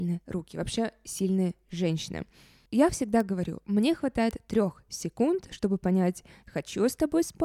руки, вообще сильные женщины. Я всегда говорю, мне хватает трех секунд, чтобы понять, хочу с тобой